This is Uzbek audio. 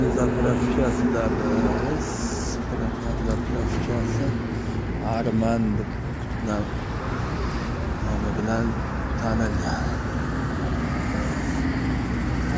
zapravkasida biz propan zapravkasi arman nomi bilan tanilgan